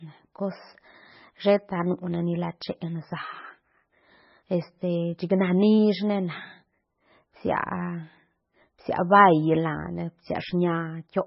cos sheta nune nila chen sä este chic na nishne na bsia- bsia bay lane bsia shiña kiop